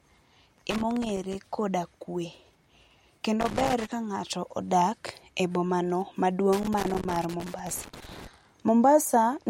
emong'ere koda kwe. Kendo ber ka ng'ato odak e boma no maduong' mano mar Mombasa. Mombasa